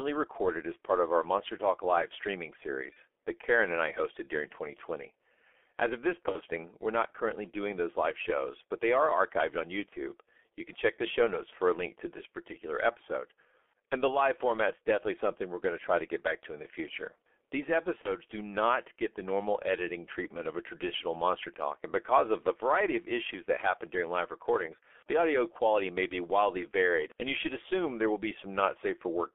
recorded as part of our Monster Talk Live streaming series that Karen and I hosted during 2020. As of this posting, we're not currently doing those live shows, but they are archived on YouTube. You can check the show notes for a link to this particular episode. And the live format's definitely something we're going to try to get back to in the future. These episodes do not get the normal editing treatment of a traditional Monster Talk, and because of the variety of issues that happen during live recordings, the audio quality may be wildly varied, and you should assume there will be some not safe for work